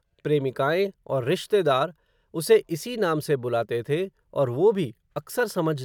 प्रेमिकाएँ, और रिश्तेदार, उसे इसी नाम से बुलाते थे, और वो भी, अक्सर समझ